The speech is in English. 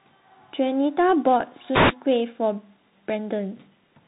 Juanita bought Soon Kway For Branden